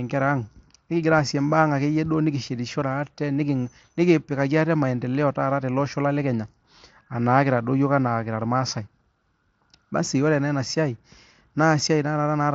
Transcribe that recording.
ang nikigira asie mbaa akeyie nikishetishire atee nikipikaki ate maendeleo taata tele Osho lang lee Kenya kira irmaasai ore nA enasiai naa esiai naata